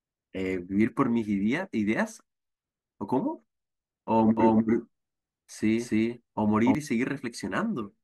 eh, vivir por mis idea- ideas, ¿o cómo? O, mor- sí, o morir y seguir reflexionando.